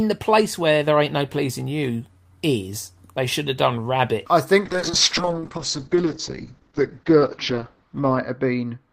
the place where There Ain't No Pleasing You is, they should have done Rabbit. I think there's a strong possibility that Gertcha might have been